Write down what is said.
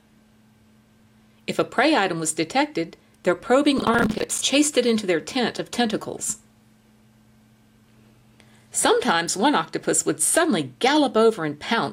If a prey item was detected, their probing arm tips chased it into their tent of tentacles. Sometimes one octopus would suddenly gallop over and pounce,